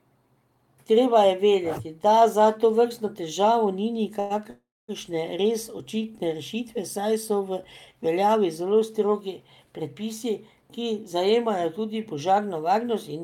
Treba je vedeti, da za tovrstno težavo ni nikakršne res očitne rešitve, saj so v veljavi zelo strogi predpisi, ki zajemajo tudi požarno varnost in